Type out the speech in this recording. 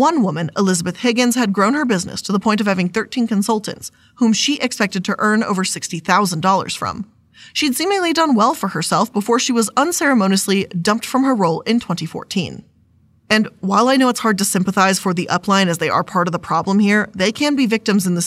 One woman, Elizabeth Higgins, had grown her business to the point of having 13 consultants, whom she expected to earn over $60,000 from. She'd seemingly done well for herself before she was unceremoniously dumped from her role in 2014. And while I know it's hard to sympathize for the upline as they are part of the problem here, they can be victims in the